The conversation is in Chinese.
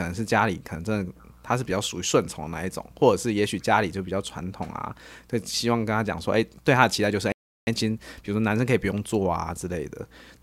能是家里可能真的。他是比较属于顺从的那一种，或者是也许家里就比较传统啊，对，希望跟他讲说，哎，对他的期待就是，哎，今，比如说男生可以不用做啊之类的。